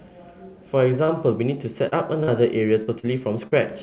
for example we need to set up another area totally from scratch